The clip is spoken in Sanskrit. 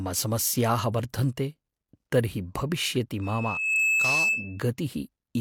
समस्याः वर्धन्ते तर्हि भविष्यति मम का गतिः